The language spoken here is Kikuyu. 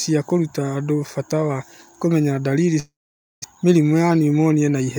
cia kũruta andũ bata wa kũmenya ndariri mĩrimũ ya pneumonia na